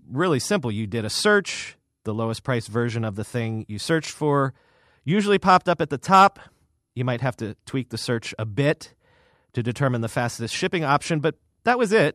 really simple. You did a search, the lowest price version of the thing you searched for usually popped up at the top. You might have to tweak the search a bit to determine the fastest shipping option, but that was it.